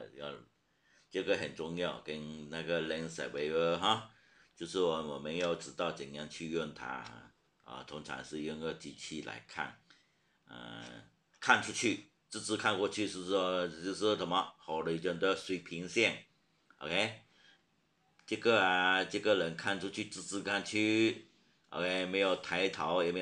要。这个很重要，跟那个认识微波哈，就是我我们要知道怎样去用它啊。通常是用个机器来看，嗯，看出去，直直看过去是说就是什么，好的，一条的水平线，OK，这个啊，这个人看出去，直直看去，OK，没有抬头也没